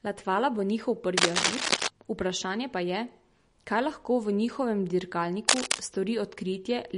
Latvala bo njihov prvi adut, vprašanje pa je, kaj lahko v njihovem dirkalniku stori odkritje